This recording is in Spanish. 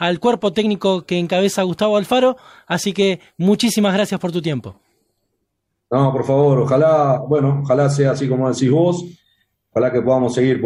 al cuerpo técnico que encabeza Gustavo Alfaro. Así que muchísimas gracias por tu tiempo. No, por favor, ojalá, bueno, ojalá sea así como decís vos ojalá que podamos seguir